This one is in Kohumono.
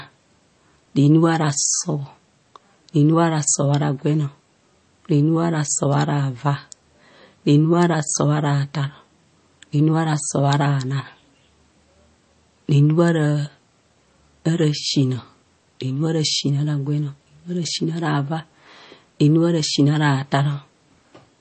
renu ara sọb renu ara sọb ara gwen renh ara sọb ara vaa renu ara sọb ara taa renu ara sob ara naa renu ara siin renu ara siin ara gwen renu ara siin ara vaa renu ara siin ara taa re